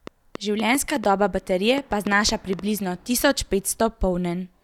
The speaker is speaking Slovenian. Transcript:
Življenjska doba baterije pa znaša približno tisoč petsto polnjenj.